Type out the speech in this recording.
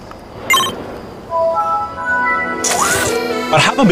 بكم